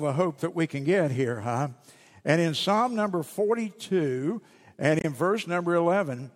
the hope that we can get here, huh? And in Psalm number 42 and in verse number 11,